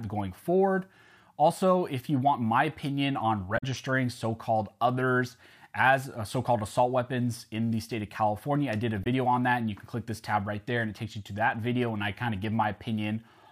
going forward. Also, if you want my opinion on registering so-called others as uh, so-called assault weapons in the state of California, I did a video on that and you can click this tab right there and it takes you to that video and I kind of give my opinion